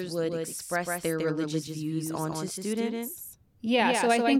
would express their religious views onto students? Yeah, so I